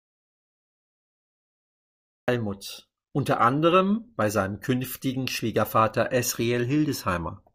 Talmud, unter anderem bei seinem künftigen Schwiegervater Esriel Hildesheimer.